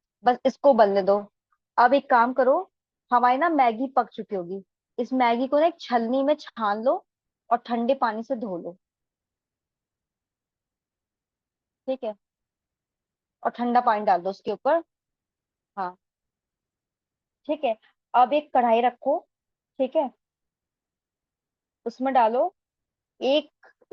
बस इसको बनने दो अब एक काम करो हमारी ना मैगी पक चुकी होगी इस मैगी को ना एक छलनी में छान लो और ठंडे पानी से धो लो ठीक है और ठंडा पानी डाल दो उसके ऊपर हाँ ठीक है अब एक कढ़ाई रखो ठीक है उसमें डालो एक